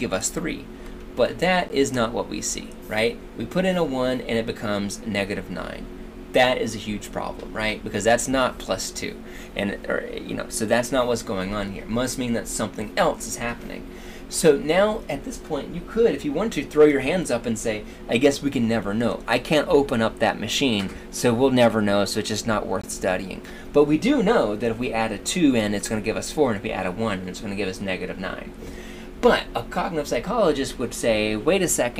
give us three. But that is not what we see, right? We put in a 1 and it becomes negative 9. That is a huge problem, right? Because that's not plus 2. And, or, you know, so that's not what's going on here. It must mean that something else is happening. So now, at this point, you could, if you want to, throw your hands up and say, I guess we can never know. I can't open up that machine, so we'll never know, so it's just not worth studying. But we do know that if we add a 2 in, it's going to give us 4, and if we add a 1, it's going to give us negative 9. But a cognitive psychologist would say, wait a second,